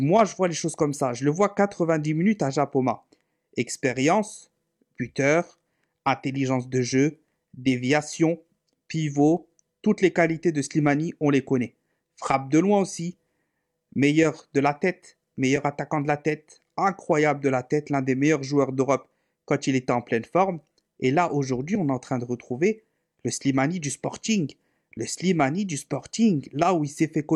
moi, je vois les choses comme ça. Je le vois 90 minutes à Japoma. Expérience, intelligence de jeu, déviation, pivot, toutes les qualités de Slimani, on les connaît. Frappe de loin aussi, meilleur de la tête, meilleur attaquant de la tête, incroyable de la tête, l'un des meilleurs joueurs d'Europe quand il était en pleine forme. Et là, aujourd'hui, on est en train de retrouver le Slimani du Sporting. Le Slimani du Sporting, là où il s'est fait